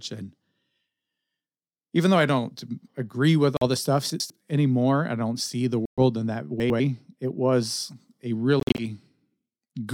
and even though I don't agree with all the stuff st- anymore, I don't see the world in that way. It was a really